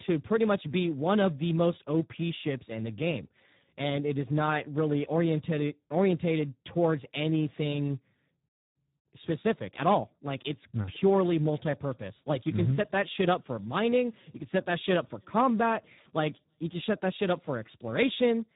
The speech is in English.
to pretty much be one of the most OP ships in the game and it is not really oriented orientated towards anything specific at all. Like it's no. purely multi-purpose. Like you can mm-hmm. set that shit up for mining, you can set that shit up for combat, like you can set that shit up for exploration.